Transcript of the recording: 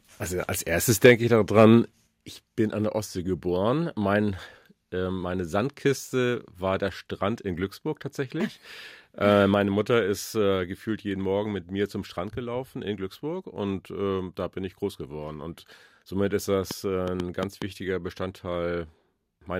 Also als erstes denke ich daran, ich bin an der Ostsee geboren. Mein, äh, meine Sandkiste war der Strand in Glücksburg tatsächlich. Äh, meine Mutter ist äh, gefühlt jeden Morgen mit mir zum Strand gelaufen in Glücksburg und ähm, da bin ich groß geworden. Und somit ist das äh, ein ganz wichtiger Bestandteil meiner